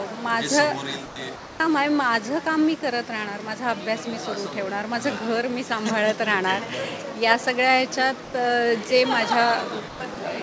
माझं हां मा माझं काम मी करत राहणार माझा अभ्यास मी सुरू ठेवणार माझं घर मी सांभाळत राहणार या सगळ्या ह्याच्यात जे माझ्या